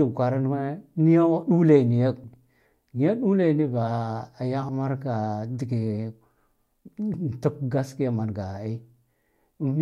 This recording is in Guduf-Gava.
ku aran ma niyo ɗule niyo niya ɗule niva a yah marka dige ukuv gaskiya mangaha ai “umm